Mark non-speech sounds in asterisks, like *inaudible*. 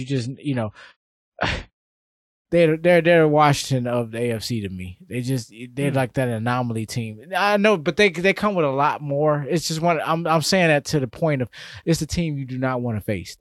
you just you know *sighs* they're they're they're Washington of the AFC to me. They just they're mm. like that anomaly team. I know, but they they come with a lot more. It's just one. I'm I'm saying that to the point of it's the team you do not want to face.